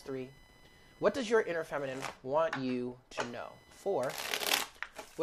three. What does your inner feminine want you to know? Four, what